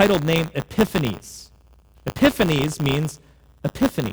titled name Epiphanes. Epiphanes means epiphany,